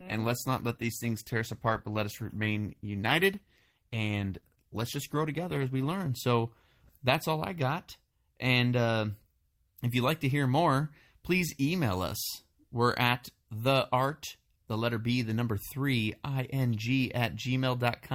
and let's not let these things tear us apart, but let us remain united and let's just grow together as we learn. So that's all I got. And uh, if you'd like to hear more, please email us. We're at the art the letter B, the number three, ing at gmail.com.